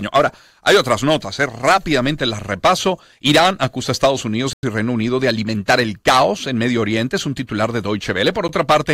Ahora, hay otras notas, ¿eh? rápidamente las repaso. Irán acusa a Estados Unidos y Reino Unido de alimentar el caos en Medio Oriente, es un titular de Deutsche Welle. Por otra parte,